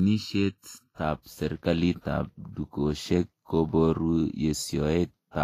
Lewenishet ab sirkalit tab dukoshek koboru yesioet